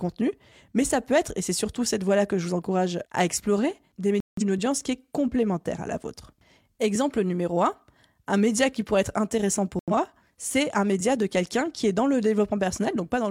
contenu, mais ça peut être, et c'est surtout cette voie-là que je vous encourage à explorer, des médias d'une audience qui est complémentaire à la vôtre. Exemple numéro 1, un média qui pourrait être intéressant pour moi, c'est un média de quelqu'un qui est dans le développement personnel, donc pas dans